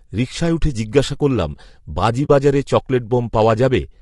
রিকশায় উঠে জিজ্ঞেস করলাম বাজি বাজারে চকলেট বোম পাওয়া যাবে